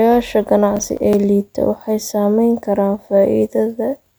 Qorshayaasha ganacsi ee liita waxay saameyn karaan faa'iidada.